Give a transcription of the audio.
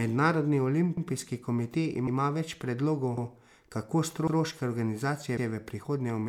Mednarodni olimpijski komite ima več predlogov, kako stroške organizacije v prihodnje